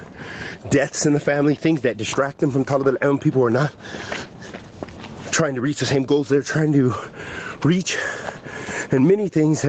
deaths in the family, things that distract them from Taliban and people who are not trying to reach the same goals they're trying to reach, and many things